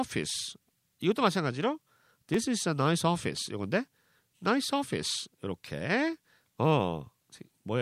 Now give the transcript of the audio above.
office. 이것도 마찬가지로 this is a nice office. 요건데 nice office 이렇게 어 뭐예요?